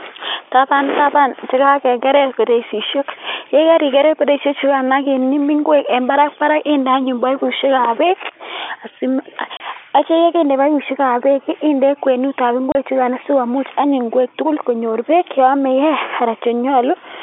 taban taban chekakekerer beresihek chukano ak yekariger beresihek chukano akimin ingwek en Barak Barak inde anyun baibushek ab bek Asim akitya index bek ab baibushek ab bek akitya index ingwek chukano sikomuch anyun ingwek tugul konyor bek cheyame gei anan chenyalu